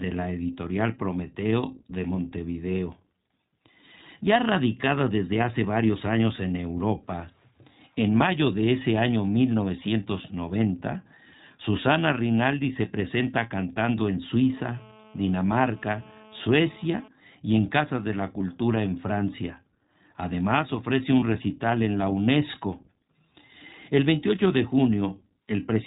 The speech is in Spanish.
de la editorial Prometeo de Montevideo. Ya radicada desde hace varios años en Europa, en mayo de ese año 1990, Susana Rinaldi se presenta cantando en Suiza, Dinamarca, Suecia y en Casas de la Cultura en Francia. Además ofrece un recital en la UNESCO. El 28 de junio, el